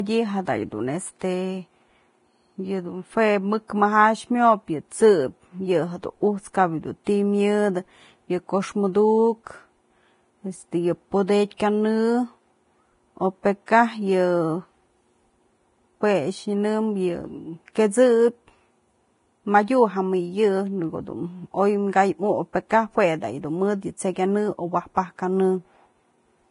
madyë da jedun este yë dun jue mëk maja myopë, yë t'sëp yë je du ujt's, kap je dun ti myëdë, yë koxmëdukë. este yë podetyë kanë o pë kaj yë jue a'ax nyënembyë yë quet'sëbyë madyu ja ma yë ko'o dun oy ka'ay mukëp jue da yu du mëd yë t'se'ey kanë o yë wajpak kanë.